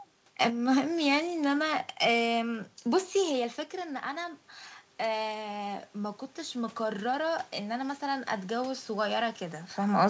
المهم يعني ان انا آم، بصي هي الفكرة ان انا آه، ما كنتش مقررة ان انا مثلا اتجوز صغيرة كده فاهمة